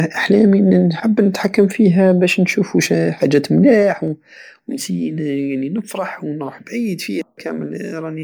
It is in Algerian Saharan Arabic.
احلامي نحب نتحكم فيها بش نشوف وش حاجات ملاح ونسيي يعني نفرح ونروح بعيد فيها كامل راني-